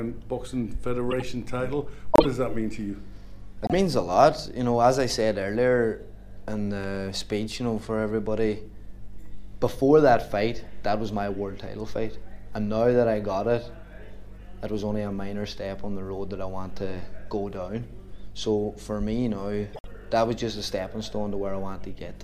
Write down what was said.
Boxing Federation title. What does that mean to you? It means a lot. You know, as I said earlier in the speech, you know, for everybody, before that fight, that was my world title fight. And now that I got it, it was only a minor step on the road that I want to go down. So for me now, that was just a stepping stone to where I want to get